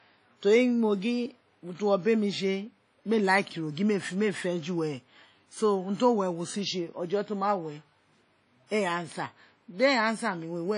teri mo gin urun ti wo bemi tse mee lika ino gha mee fe fi nene so urun ti wo we wo si tse ojo tia we were answer di e answer mi we mee answer di e answer mi we were